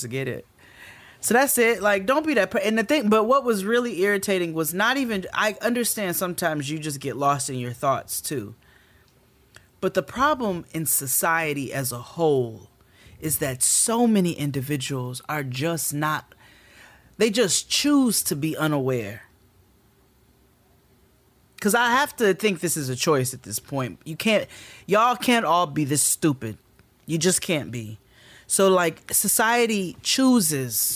get it. So that's it. Like, don't be that. Per- and the thing, but what was really irritating was not even. I understand sometimes you just get lost in your thoughts too. But the problem in society as a whole is that so many individuals are just not. They just choose to be unaware. Because I have to think this is a choice at this point. You can't, y'all can't all be this stupid. You just can't be. So, like, society chooses